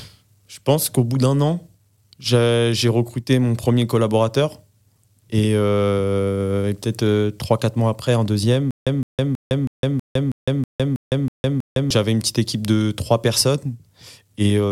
Je pense qu'au bout d'un an, j'ai recruté mon premier collaborateur et, euh, peut-être 3-4 mois après un deuxième j'avais une petite équipe de 3 personnes. Et,